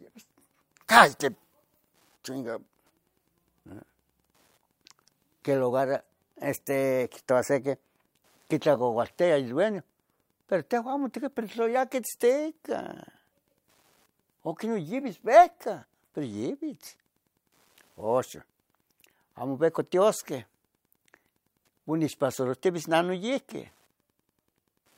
callate chingao mm, que lugar este quihtoua siqui quitlacoualtia idueño, pero tehuan amo pero tehuan amo tiquitah pero ya quitzticah ok simi yivitz venca, pero yivitz. Oxon amo venca tiosqueh onechpasarohtivitz nah noyihqui